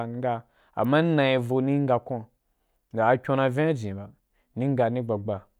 nga amma inai vi ni ni nga kwoun. Ga a kyon na’í vini a jin ba ni nga nī gbagba